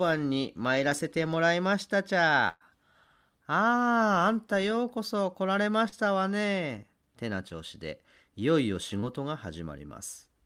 番に参らせてもらいましたちゃ。ああ、あんたようこそ来られましたわね。てな調子で、いよいよ仕事が始まります。